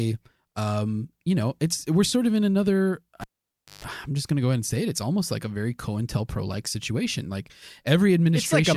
um, you know, it's we're sort of in another. I'm just gonna go ahead and say it. It's almost like a very COINTELPRO like situation. Like every administration, it's like